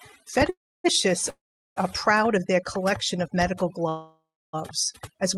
Fetishists are proud of their collection of medical gloves, as